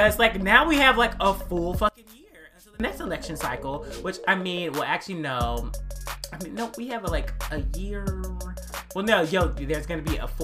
like now we have like a full fucking year until the next election cycle which i mean well actually no i mean no we have a, like a year well no yo there's gonna be a full